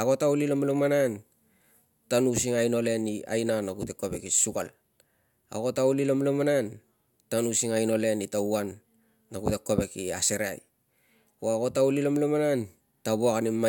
ago ta kuli lomlomonai an tan using aino le ni aina na kute kovek i sukal, ago ta lomlomonai an tan using aino ni tauan na kute kovek i asereai, ku ago ta kuli lomlomonai an ta wuak ani